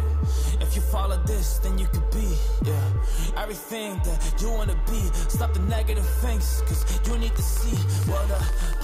this than you could be, yeah Everything that you wanna be Stop the negative things, cause you need to see What a